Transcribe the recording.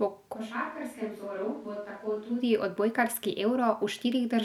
Po košarkarskem vzoru bo tako tudi odbojkarski euro v štirih